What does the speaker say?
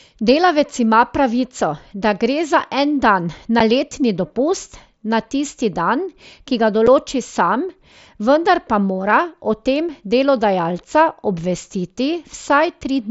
Delavec ima pravico, da gre za en dan na letni dopust na tisti dan, ki ga določi sam, vendar pa mora o tem delodajalca obvestiti vsaj tri